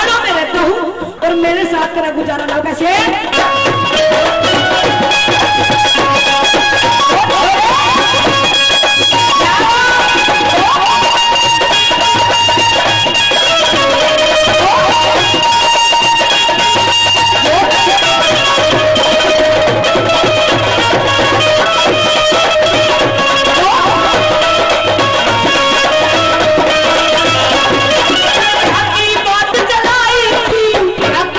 में रहता हूँ और मेरे साथ तेरा गुजारा ना कैसे